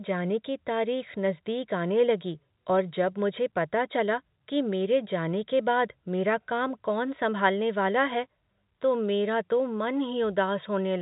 जाने की तारीख नज़दीक आने लगी और जब मुझे पता चला कि मेरे जाने के बाद मेरा काम कौन संभालने वाला है, तो मेरा तो मन ही उदास होने